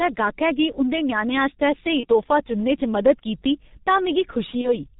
गाह्कै गी उं'दे ञ्याणे आस्तै स्हेई तोह्फा चुनने च मदद कीती तां मिगी खुशी होई।